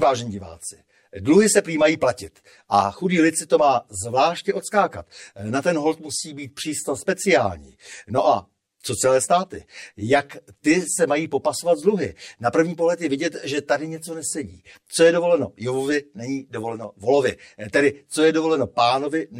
vážení diváci. Dluhy se přijímají platit a chudý lid si to má zvláště odskákat. Na ten hold musí být přístav speciální. No a co celé státy. Jak ty se mají popasovat z dluhy. Na první pohled je vidět, že tady něco nesedí. Co je dovoleno Jovovi, není dovoleno Volovi. Tedy, co je dovoleno pánovi,